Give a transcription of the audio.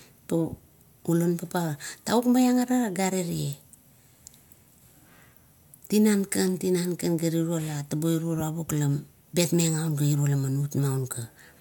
pa kulon papa tavuk maiang ara gare rie. Tinan kan, tinan kan are iro tavuk la betmeng aun, ga tirola an utmaun ka.